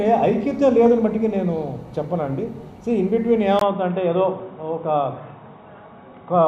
ఐక్యత లేదని బట్టి నేను చెప్పనండి సి ఇన్ బిట్వీన్ ఏమవుతుందంటే ఏదో ఒక